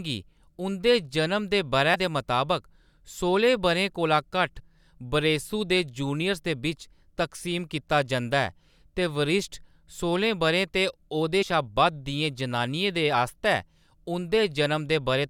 गी उंʼदे जनम दे बʼरै दे मताबक सोह्‌लें बʼरें कोला घट्ट बरेसू दे जूनियर्स दे बिच्च तक्सीम कीता जंदा ऐ; ते बरिश्ठ, सोह्‌लें बʼरें ते ओह्‌‌‌दे शा बद्ध दियें जनानियें दे आस्तै उंʼदे जनम दे बʼरे